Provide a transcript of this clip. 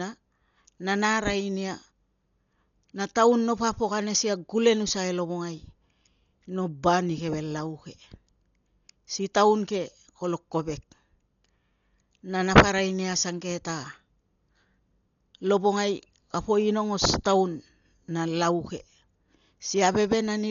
na na arai nia na taun no papok ane si kag kulenusa e lovongai, no ba ani keve lau ke si taun ke kolo kovek. Na napa arai nia asukangke ta lavongai kapo inongos taun a lau ke, si aiveven ani